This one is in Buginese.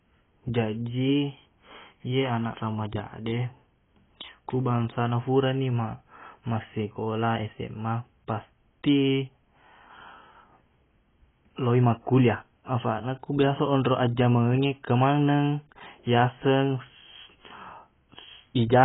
Jaji iye anak remaja de ku bangsana furani ma- massikola sma pasti lao i makkuliah afaqna ko biasa onro ajjamengengnge kemaneng yaseng